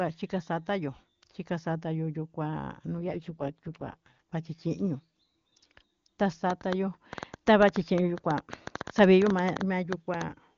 kua xhikaxata yo'ó xhikaxata yuu yukuá nuu ya'a yaxukuá, kua chichiño taxata yo'ó tava'a chichin yo'o kuán xavii yuu ma'a kachí yuu kuá